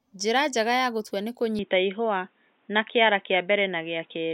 Njĩra njega ya gũtua ni kũnyita ihũa na kĩara kĩa mbere na gĩa kerĩ